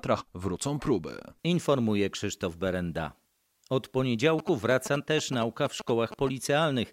teatrach wrócą próby. Informuje Krzysztof Berenda. Od poniedziałku wraca też nauka w szkołach policealnych.